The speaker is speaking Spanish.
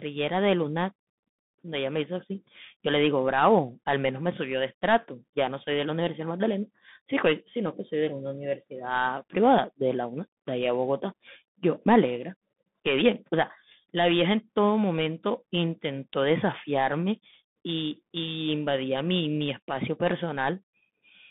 guerrillera de donde ella me dice así, yo le digo, bravo, al menos me subió de estrato. Ya no soy de la Universidad Magdalena, sí, co- sino que soy de una universidad privada, de la UNA, de allá de Bogotá. Yo, me alegra, qué bien. O sea, la vieja en todo momento intentó desafiarme y, y invadía mi, mi espacio personal